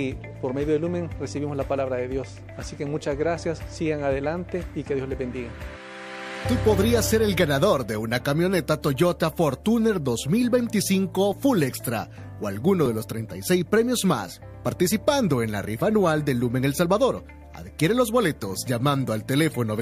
por medio de Lumen recibimos la palabra de Dios. Así que muchas gracias, sigan adelante y que Dios les bendiga. Tú podrías ser el ganador de una camioneta Toyota Fortuner 2025 Full Extra o alguno de los 36 premios más participando en la rifa anual de Lumen El Salvador. Adquiere los boletos llamando al teléfono